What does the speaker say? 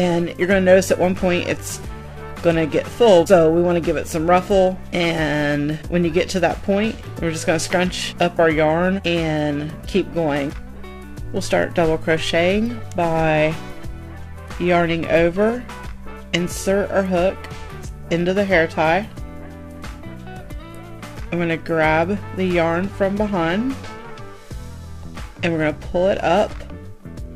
And you're gonna notice at one point it's gonna get full. So we wanna give it some ruffle. And when you get to that point, we're just gonna scrunch up our yarn and keep going. We'll start double crocheting by yarning over, insert our hook into the hair tie. I'm gonna grab the yarn from behind and we're gonna pull it up